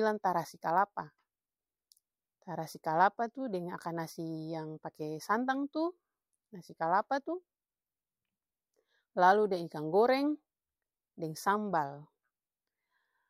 bilang tarasi kalapa. Tarasi kalapa tuh deng akang nasi yang pake santang tuh nasi kalapa tuh lalu deng ikang goreng deng sambal.